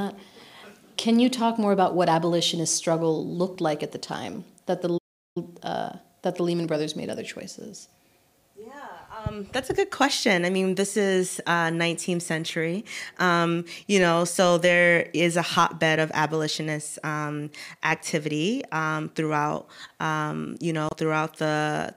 that. Can you talk more about what abolitionist struggle looked like at the time that the uh, that the Lehman Brothers made other choices? Yeah, um, that's a good question. I mean, this is uh, 19th century, um, you know, so there is a hotbed of abolitionist um, activity um, throughout, um, you know, throughout the